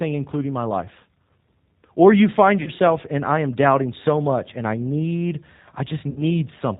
including my life. Or you find yourself and I am doubting so much and I need, I just need something.